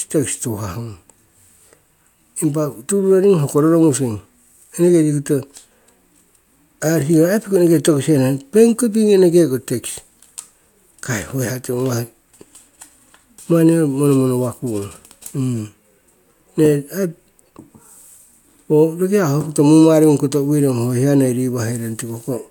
tax tuhah ngung. Impa tururoring hoko rorongusing eneke tikoto irc kori piku eneke tokiserang, bank kori piing eneke ko tax, kai ho hiya tiwo ngawah manni monomono wakung, nee aii roki ya hokoto mumaringung koto uwirong ho hewa noi riwaherong tiko hoko